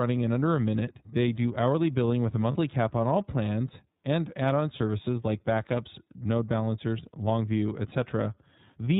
running in under a minute. They do hourly billing with a monthly cap on all plans and add-on services like backups, node balancers, Longview, etc.